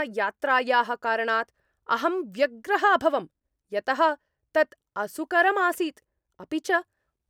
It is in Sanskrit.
यात्रायाः कारणात् अहं व्यग्रः अभवम्, यतः तत् असुकरम् आसीत्, अपि च